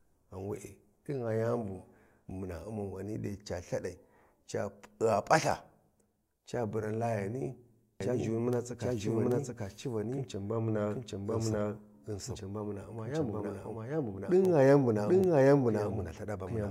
gha w’e ɗin gha yani bu muna ummau ghani dai ca lthaɗai ca gha paltha ca baran layani ca ghuni muna tsika civani khican ba muna gyisau khin can ba muna umma yani bu muna ummau ɗin gha yani bu muna ummau kgin yani bu muna lthaɗa ba muna